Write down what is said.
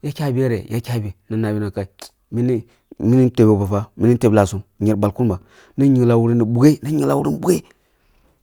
yah kya bageh? Yah kyah bereh? Na nabi na kai mini mini tep yoh ba mimi ni tep lahsum yīr balkumba na yira nghīla wuri ni bughe nghungha wuri ni bughe.